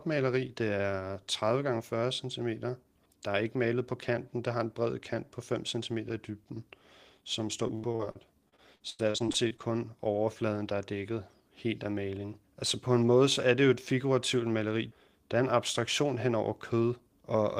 maleri, det er 30 x 40 cm, der er ikke malet på kanten, der har en bred kant på 5 cm i dybden, som står uberørt. Så der er sådan set kun overfladen, der er dækket helt af maling. Altså på en måde, så er det jo et figurativt maleri. Der er en abstraktion hen over kød, og, og